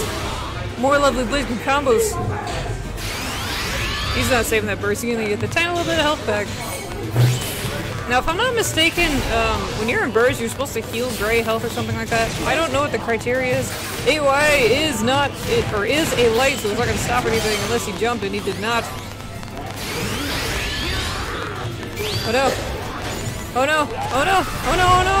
More lovely bleeding combos. He's not saving that burst. He's gonna get the tiny little bit of health back. Now, if I'm not mistaken, um, when you're in burst, you're supposed to heal gray health or something like that. I don't know what the criteria is. AY is not, it, or is a light, so it's not gonna stop anything unless he jumped, and he did not. Oh no! Oh no! Oh no! Oh no! Oh